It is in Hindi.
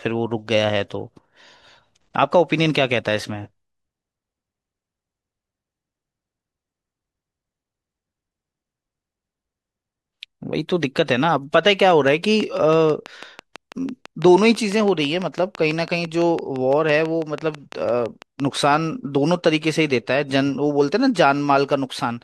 फिर वो रुक गया है तो आपका ओपिनियन क्या कहता है इसमें वही तो दिक्कत है ना अब पता है क्या हो रहा है कि म, दोनों ही चीजें हो रही है मतलब कहीं ना कहीं जो वॉर है वो मतलब अ, नुकसान दोनों तरीके से ही देता है जन वो बोलते हैं ना जान माल का नुकसान